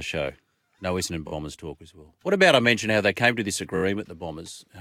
show. No Essendon Bombers talk as well. What about I mentioned how they came to this agreement, the Bombers?